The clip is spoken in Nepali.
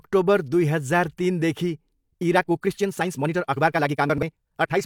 अक्टोबर दुई हजार तिनदेखि इराकको क्रिस्चियन साइन्स मनिटर अखबारका लागि काम गर्ने अट्ठाइस